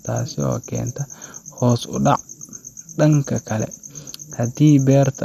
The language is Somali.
hadii beerta.